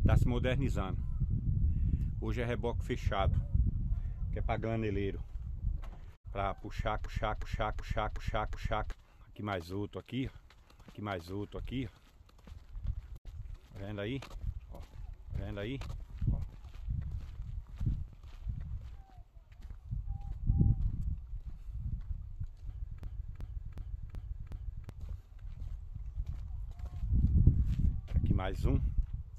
Tá se modernizando. Hoje é reboque fechado. Que é para graneleiro. Para puxar a cana Aqui mais outro aqui. Tá vendo aí? Ó. Tá aqui mais um. O